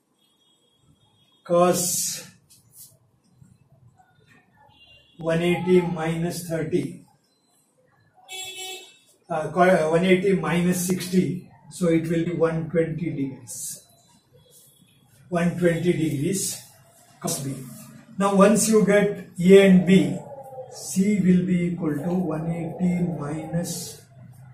cos 180 minus 30, uh, uh 180 minus 60, so it will 120 degrees. 120 degrees cos B. Now once you get A and B, C will be equal to 180 minus